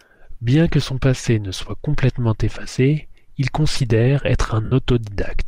Bien que son passé ne soit complètement effacé, il considère être un autodidacte.